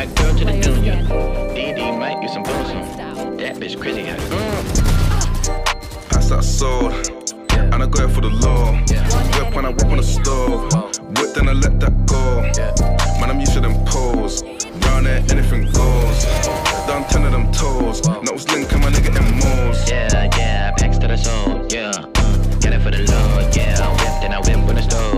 my girl to the union. DD might do some boozing. That bitch crazy how mm. Pass that sword. Yeah. And I go for the law. Yeah. Whip when I whip on the stove. Whip then I let that go. Yeah. Man, I'm used to them poles. Round there, anything goes.